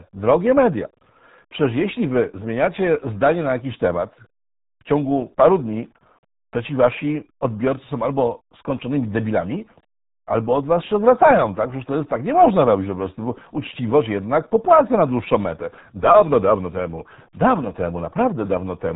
drogie media, przecież jeśli wy zmieniacie zdanie na jakiś temat w ciągu paru dni, to ci wasi odbiorcy są albo skończonymi debilami, albo od was się odwracają, tak? Przecież to jest tak, nie można robić po prostu, bo uczciwość jednak popłaca na dłuższą metę. Dawno, dawno temu, dawno temu, naprawdę dawno temu,